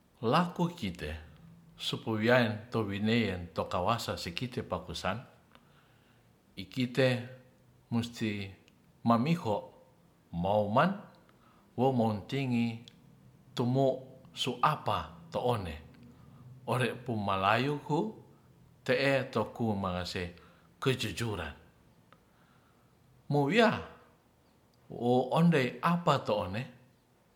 La'ko kite supuwiyayen to winean tokawase sikite pakusan ikite musti ma'miko mao'uman womon tinggi tumo'su'apa to'one ore'pu malayu hu te'e toku malase kejujuran mowiya wo'onde apa'to one